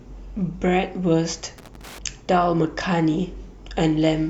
Bratwurst Dal Makhani and Lamb